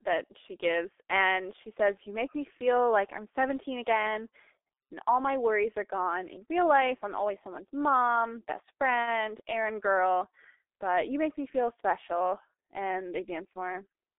that she gives. And she says, You make me feel like I'm 17 again and all my worries are gone. In real life, I'm always someone's mom, best friend, errand girl, but you make me feel special. And they dance more.